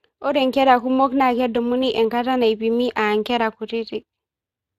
Ore nkera kumok naa kedumuni enkata naipimi aa ngera kutiti.